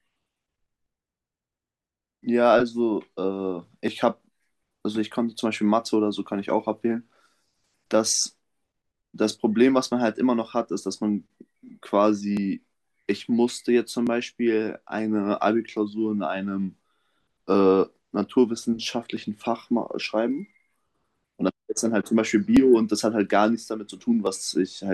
ja, also, äh, ich hab, also ich konnte zum Beispiel Mathe oder so kann ich auch abwählen. Das, das Problem, was man halt immer noch hat, ist, dass man quasi, ich musste jetzt zum Beispiel eine Abi-Klausur in einem äh, naturwissenschaftlichen Fach ma- schreiben. Und das ist dann halt zum Beispiel Bio und das hat halt gar nichts damit zu tun, was ich